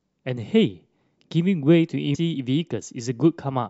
and hey giving way to emergency in vehicles is good karma